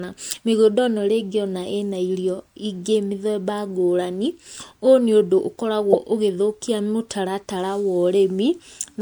mĩgũnda ĩno tarĩngĩ ĩna irio ingĩ, mĩthemba ngũrani, ũũ nĩ ũndũ ũkoragwo ũgĩthũkia mũtaratara wa ũrĩmi,